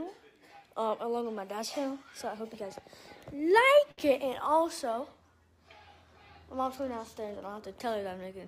um, along with my dad's channel. So I hope you guys like it. And also, I'm also downstairs. I don't have to tell you that I'm making a